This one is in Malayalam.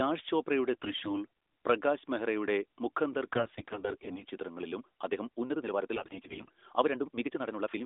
യാഷ് ചോപ്രയുടെ ത്രിശൂൽ, പ്രകാശ് മെഹ്റയുടെ മുഖദ്ദർ കാ സിക്കന്തർ എന്നീ ചിത്രങ്ങളിലും അദ്ദേഹം ഉന്നതനിലവാരത്തിൽ അഭിനയിക്കുകയും അവ രണ്ടും മികച്ച നടനുള്ള